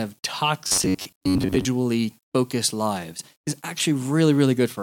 of toxic, individually focused lives is actually really, really good for